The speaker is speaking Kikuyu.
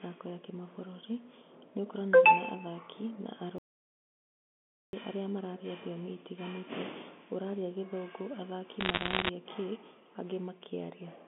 mĩthako ya kĩmafũrũri nĩokoranaga na athaki na aria mararia thiomi itiganĩte, ũraria gĩthũgu ,athaki mararia kĩ..... ange makearia.....